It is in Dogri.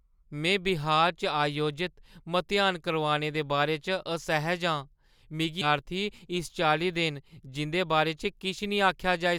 में बिहार च आयोजत मतेहान करोआने दे बारे च असैह्‌ज आं। मिगी विद्यार्थी इस चाल्ली दे न जिं'दे बारे च किश निं आखेआ जाई